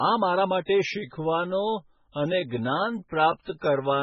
આ મારા માટે શીખવાનો અને જ્ઞાન પ્રાપ્ત કરવાનો